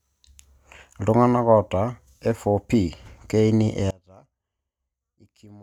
Ltumganak ota FOP keini etaa